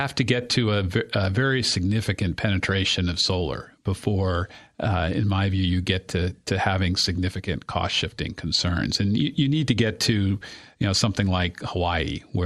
have to get to a, a very significant penetration of solar before, uh, in my view, you get to, to having significant cost shifting concerns. And you, you need to get to you know something like Hawaii,